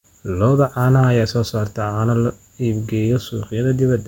Lo'da caanaha ayaa soo saarta caano loo iibgeeyo suuqyada dibadda.